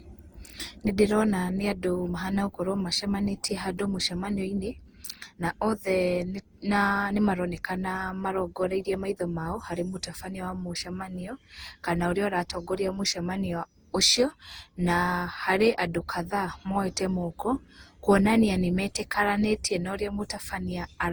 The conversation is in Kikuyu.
Nĩ ndĩrona nĩ andũ mahana gũkorwo macemanĩtie handũ mũcemanio-inĩ, na othe nĩ maroneka marongoreirie maitho mao harĩ mũtabania wa mũcamanio, kana ũrĩa ũratongoria mũcamanio ũcio, na harĩ andũ kadhaa moete moko kuonania nĩ metĩkĩranĩtie na ũrĩa mũtabania